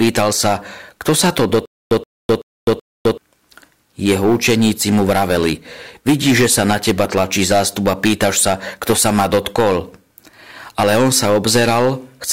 spýtal sa, kto sa to dotkol jeho učeníci mu vraveli, vidí, že sa na teba tlačí zástup a pýtaš sa, kto sa ma dotkol. Ale on sa obzeral,